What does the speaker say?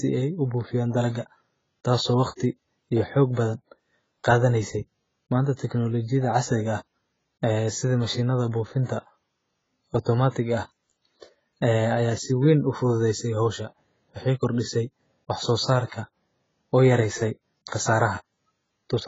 si ay u buufiyaan daraga taaso waqti iyo xoog badan qaadanyisay maanta taknolojiyadda casayga ah ee sida mashiinada buufinta otomaatig ah ee ay si wayn u fududeysay hawsha wixii kor dhisay wax soo saarka oo yareysay khasaaraha. Tusale